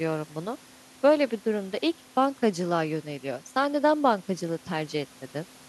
bunu. Böyle bir durumda ilk bankacılığa yöneliyor. Sen neden bankacılığı tercih etmedin?